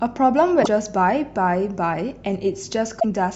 a problem where just buy buy buy and it's just dust